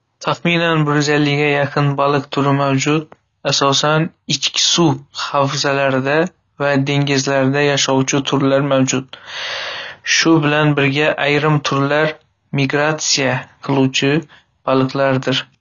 Taxminan bir yuz ellikga yaqin baliq turi mavjud, asosan ichki suv havzalari va dengizlarda yashovchi turlar mavjud. Shu bilan birga, ayrim turlar migratsiya qiluvchi baliqlardir.